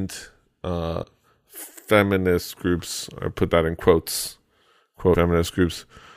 uh feminist groups I put that in quotes quote feminist groups